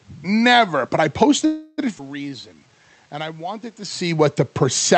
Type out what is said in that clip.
Never. But I posted it for reason. And I wanted to see what the perception